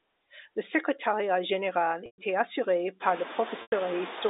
Le secrétariat général était assuré par le professeur et